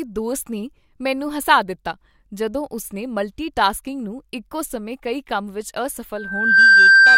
ਦੋਸਤ ਨੇ ਮੈਨੂੰ ਹਸਾ ਦਿੱਤਾ ਜਦੋਂ ਉਸਨੇ ਮਲਟੀ ਟਾਸਕਿੰਗ ਨੂੰ ਇੱਕੋ ਸਮੇਂ ਕਈ ਕੰਮ ਵਿੱਚ ਅਸਫ਼ਲ ਹੋਣ ਦੀ ਯੋਗਤਾ